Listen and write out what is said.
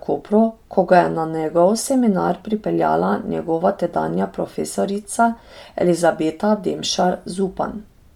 Kopru, ko ga je na njegov seminar pripeljala njegova tedanja profesorica Elizabeta Demšar Zupan.